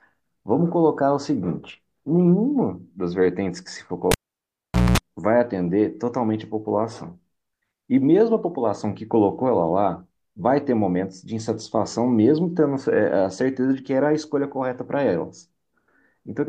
Vamos colocar o seguinte: nenhuma das vertentes que se for colocada vai atender totalmente a população. E mesmo a população que colocou ela lá vai ter momentos de insatisfação, mesmo tendo é, a certeza de que era a escolha correta para elas. Então, o que